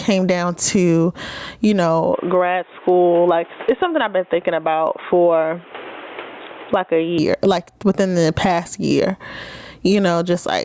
came down to, you know, grad school. Like it's something I've been thinking about for like a year, like within the past year. You know, just like